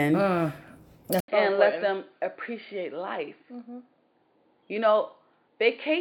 than mm. and let them appreciate life. Mm-hmm. You know, vacations